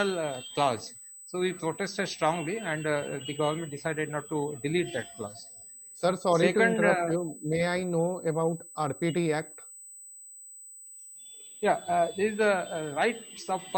penal clause. So we protested strongly, and the government decided not to delete that clause. Sir, sorry Second, to uh, interrupt you. May I know about RPD Act? Yeah, uh, is the Rights of